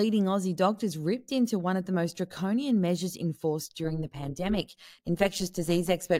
leading Aussie doctor's ripped into one of the most draconian measures enforced during the pandemic. Infectious disease expert